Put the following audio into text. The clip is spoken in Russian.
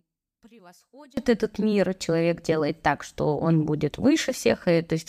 превосходит этот мир, человек делает так, что он будет выше всех, и то есть